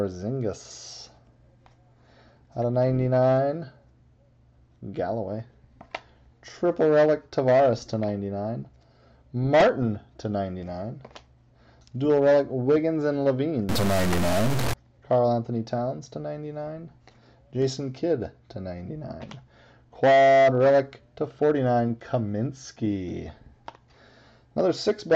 Porzingis. Out of 99 Galloway. Triple Relic Tavares to 99. Martin to 99. Dual Relic Wiggins and LaVine to 99. Karl Anthony Towns to 99. Jason Kidd to 99. Quad Relic to 49, Kaminsky. Another six